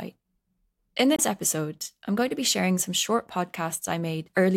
In this episode, I'm going to be sharing some short podcasts I made earlier